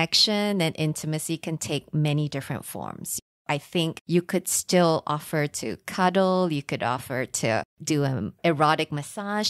connection and intimacy can take many different forms. I think you could still offer to cuddle, you could offer to do an erotic massage